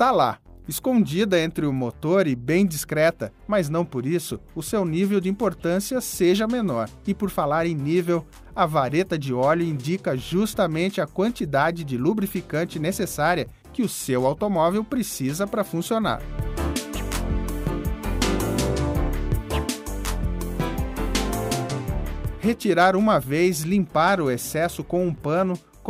lá, escondida entre o motor e bem discreta, mas não por isso o seu nível de importância seja menor. E por falar em nível, a vareta de óleo indica justamente a quantidade de lubrificante necessária que o seu automóvel precisa para funcionar. retirar uma vez, limpar o excesso com um pano,